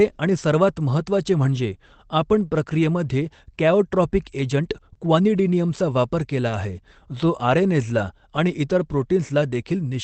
आणि सर्वात महत्त्वाचे म्हणजे आपण प्रक्रियेमध्ये कॅओट्रॉपिक एजंट क्वानिडिनियमचा वापर केला आहे जो आरएनेजला आणि इतर प्रोटीन्सला देखील